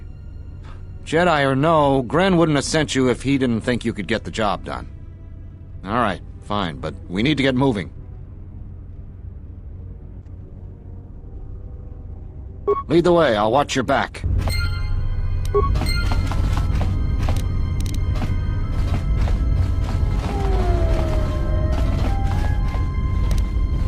Jedi or no, Grenn wouldn't have sent you if he didn't think you could get the job done. All right, fine, but we need to get moving. Lead the way, I'll watch your back.